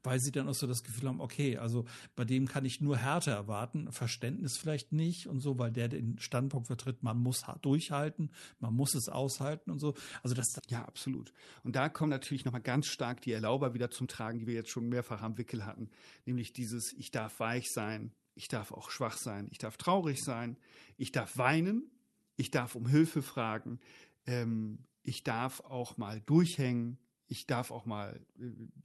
weil sie dann auch so das Gefühl haben, okay, also bei dem kann ich nur Härte erwarten, Verständnis vielleicht nicht und so, weil der den Standpunkt vertritt, man muss durchhalten, man muss es aushalten und so. Also das, das Ja, absolut. Und da kommen natürlich nochmal ganz stark die Erlauber wieder zum Tragen, die wir jetzt schon mehrfach am Wickel hatten. Nämlich dieses, ich darf weich sein, ich darf auch schwach sein. Ich darf traurig sein. Ich darf weinen. Ich darf um Hilfe fragen. Ähm, ich darf auch mal durchhängen. Ich darf auch mal äh,